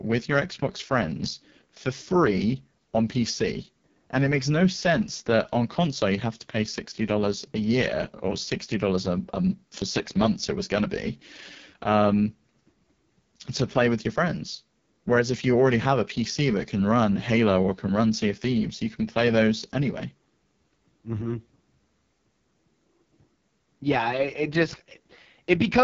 with your Xbox friends for free on PC. And it makes no sense that on console you have to pay sixty dollars a year or sixty dollars um, for six months. It was going to be um, to play with your friends. Whereas if you already have a PC that can run Halo or can run Sea of Thieves, you can play those anyway. Hmm. Yeah, it, it just it becomes